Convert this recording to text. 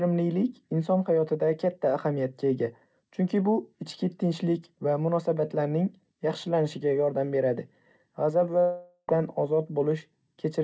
Kechirimlilik inson hayotida katta ahamiyatga ega, chunki bu ichki tinchlik va munosabatlarning yaxshilanishiga yordam beradi. G‘azab va stressdan ozod bo‘lish kechirish